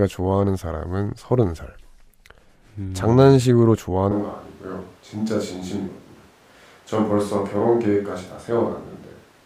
좋아하는 사람은 30살. 음. 장난식으로 좋아하는 거 아니고요. 진짜 진심이거든요. 전 벌써 결혼 계획까지 다 세워놨는데